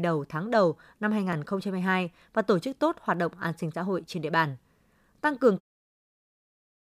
đầu tháng đầu năm 2022 và tổ chức tốt hoạt động an sinh xã hội trên địa bàn. Tăng cường kiểm tra xử lý nghiêm các